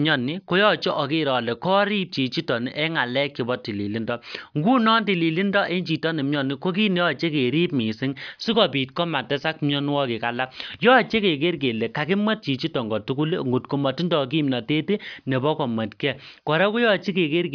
nemiani koyache ale karib chichiton en ng'alek chebo tililindo. Ng'unon tililindo en chito nemiani kokineyoche kerib missing sikobit komatkotesai mionogik alak, yoche kekere kele kakimuet chichiton kotugul atkomatindo kimnotet ih nebo komuetke , kora koyache ke